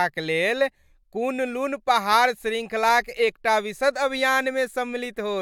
लेल Kunlun पहाड़ शृंखलाक एकटा विशद अभियानमे सम्मिलित